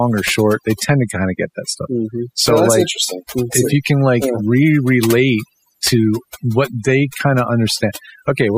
or short. They tend to kind of get that stuff. Mm-hmm. So, oh, that's like, interesting. Mm-hmm. If you can like yeah. re-relate to what they kind of understand. Okay, well,